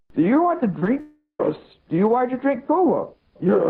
Do you want to drink? Yes. Do you want to drink cola? Yes.